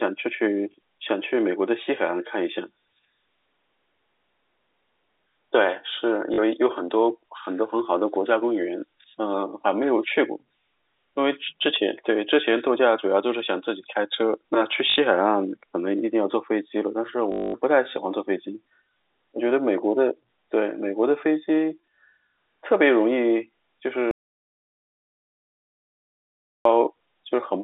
想出去，想去美国的西海岸看一下。对，是有有很多很多很好的国家公园，嗯、还没有去过。因为之之前对之前度假主要就是想自己开车，那去西海岸可能一定要坐飞机了，但是我不太喜欢坐飞机，我觉得美国的对美国的飞机特别容易就是消，就是很